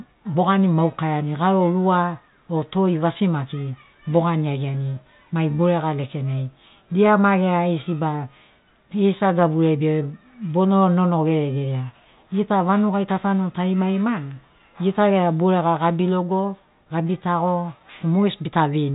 bogani maukaiani garo rua o toi vasi maki bogani iagiani mai burega lekenai dia ma gera aisi ba friza gaburiai be bono nono geregerea gita vanugai ta tanuni tarimarima gita gera burega gabi logo gabi tago mogesi bita veini